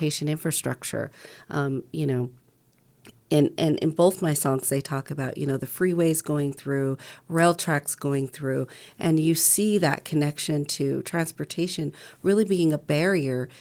infrastructure. Um, you know, in and in both my songs they talk about you know the freeways going through rail tracks going through and you see that connection to transportation really being a barrier